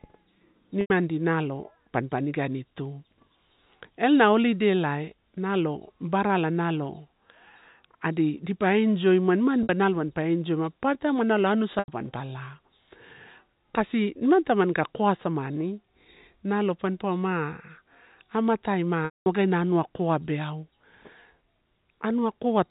nimandi nalo pampa iganitu, elae na holiday elae nalo barala nalo adi, dipa enjoyimua nim ani ba nalo anusai pampa lao, kasi nimani tamani ka koa sam ani nalo pampa uwa, amatai ma wagana aunua koa beau. Anua koa